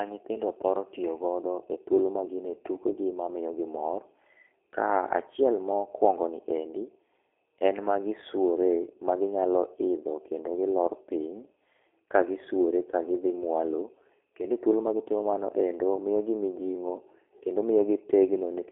nyithindo thoro tugo godo e thuolo ma gin e tukegi mamiyo gi mor, ka achiel mokwongo ni endi en magi suore maginyalo idho kendo gilor piny ka gisuore kagidhi mwalo. Kendo e thuolo magitimo mano endo miyo gi mijing'o, kendo miyo gitegno nikech